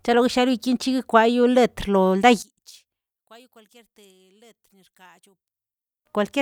charoguushakin kwayo letr lo ldaꞌ yic̱h kway kwalquier te letr ni xkachoo kwalquier